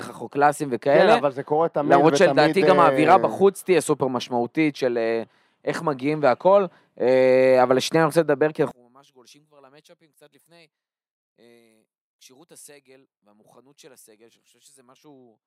בהכרח או קלאסים וכאלה. כן, אבל זה קורה תמיד ותמיד... למרות שלדעתי גם אה, האווירה בחוץ תהיה סופר משמעותית של... איך מגיעים והכל, אה, אבל שנייה אני רוצה לדבר, כי אנחנו ממש גולשים כבר למצ'אפים קצת לפני. אה, כשירות הסגל והמוכנות של הסגל, שאני חושב שזה משהו